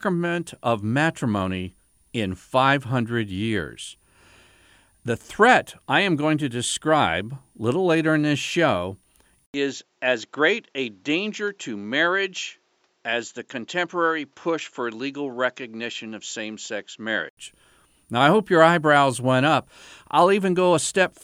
sacrament of matrimony in 500 years. The threat I am going to describe little later in this show is as great a danger to marriage as the contemporary push for legal recognition of same sex marriage. Now, I hope your eyebrows went up. I'll even go a step